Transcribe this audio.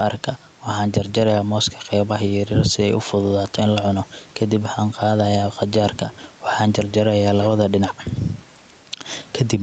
maqaarka. Waxaan jarjaraa mooska qeybaha yar-yar si ay u fududaato in la cuno. Kadib, waxaan qaadaya qajaarka, waxaan jarjaraya labada dhinac, kadibna